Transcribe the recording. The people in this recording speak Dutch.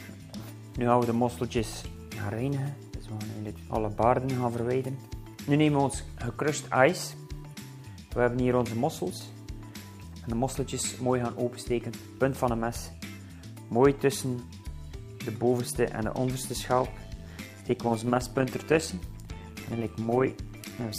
Nu gaan we de mosseltjes gaan reinigen. Dus we gaan alle baarden gaan verwijderen. Nu nemen we ons gecrushed ijs. We hebben hier onze mossels. En de mosseltjes mooi gaan opensteken. Punt van een mes. Mooi tussen de bovenste en de onderste schaal, Steken we ons mespunt ertussen. En dan lijkt mooi. En we